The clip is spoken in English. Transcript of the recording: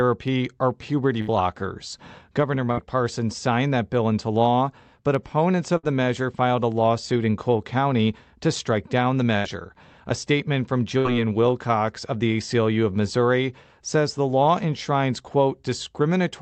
therapy or puberty blockers. Governor Mike Parsons signed that bill into law but opponents of the measure filed a lawsuit in Cole County to strike down the measure. A statement from Gillian Wilcox of the ACLU of Missouri says the law enshrines, quote, discriminatory